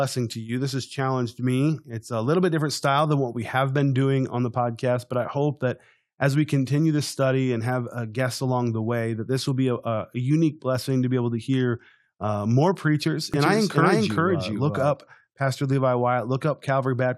blessing to you. This has challenged me. It's a little bit different style than what we have been doing on the podcast, but I hope that as we continue this study and have a uh, guest along the way, that this will be a, a unique blessing to be able to hear uh, more preachers. And I encourage you, uh, look up Pastor Levi Wyatt. Look up Calvary Baptist